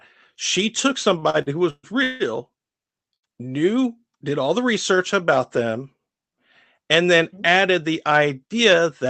she took somebody who was real, knew, did all the research about them, and then mm-hmm. added the idea